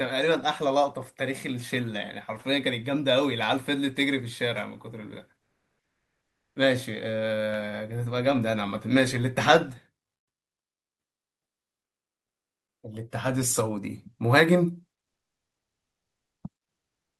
تقريبا احلى لقطه في تاريخ الشله يعني حرفيا كانت جامده قوي العيال فضلت تجري في الشارع من كتر البتاع ماشي آه كانت هتبقى جامده انا عامه ماشي الاتحاد الاتحاد السعودي مهاجم